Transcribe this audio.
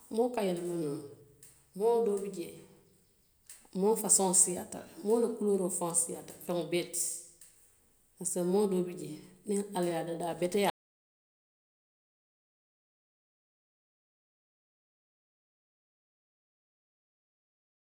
Moo ka yelema noo le. Moo doo bii jee, moo fasoŋ siyaata le, moo la kuluuroo faŋo siiyaata beŋo bee ti. Parisek moolu doo bii jee niŋ ala ye a daa beteyaa